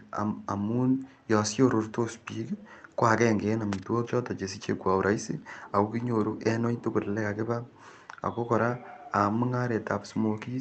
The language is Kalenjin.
amuun Yoon siorotos bik ko choto chesiche kwa uraisi ako kinyoru en uitugul yekakibe ako smokie